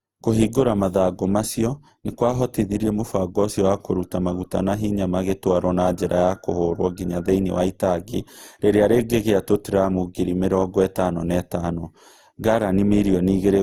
Kũhingũra mathangũ macio nĩ kwahotithirie mũbango ũcio wa kũruta maguta na hinya magĩtwarũo na njĩra ya kũhũrũo nginya thĩinĩ wa itangi rĩrĩa rĩngĩgĩa tũtaramu ngiri mĩrongo ĩtano na ĩtano (garani mirioni igĩrĩ